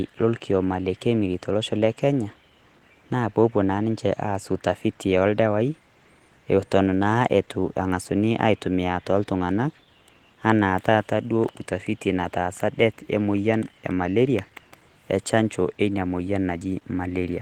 orkioma le Kemiri tolosho lekenya naa peepuo naa ninche aas utafiti ildawaii Eton naa Eton anga'asuni aitumiya tooltung'anak enaa taata duo utafiti nataasa det emoyian emaleria echanjo ena moyian naji maleria.